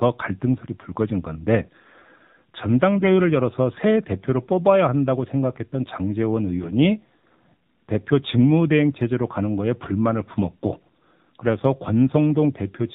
갈등설이 불거진 건데 전당대회를 열어서 새 대표를 뽑아야 한다고 생각했던 장재원 의원이 대표 직무대행 체제로 가는 거에 불만을 품었고 그래서 권성동 대표